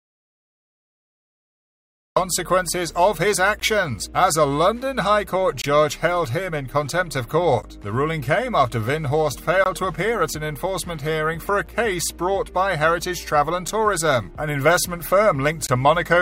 consequences of his actions as a London High Court judge held him in contempt of court. The ruling came after Windhorst failed to appear at an enforcement hearing for a case brought by Heritage Travel and Tourism, an investment firm linked to Monaco